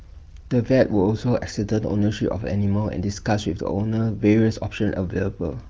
the vet would also ascertain ownership of animal and discuss with the owner various options available